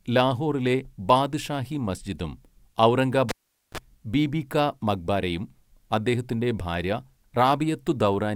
ലാഹോറിലെ ബാദ്ഷാഹി മസ്ജിദും ഔറംഗബാദിലെ ബീബീ കാ മക്ബാരയും അദ്ദേഹത്തിന്റെ ഭാര്യ റാബിയത്തുദ്ദൗറാനിക്കായി